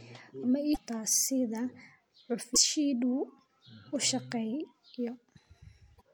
ma kartaa sida cufisjiishu u shaqeeyo